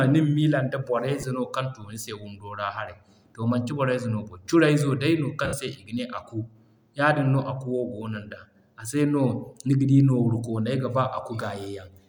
nima miila kaŋ da borey ze no kaŋ tuu nise windo ra haray. To manci borey ze no to curey zo day no kaŋ se i ga ne Aku. Yaadin no Aku wo goonon da. A se no niga di noorukooney ga ba Aku gaayi yaŋ.